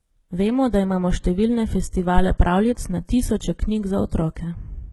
Vemo, da imamo številne festivale pravljic, na tisoče knjig za otroke.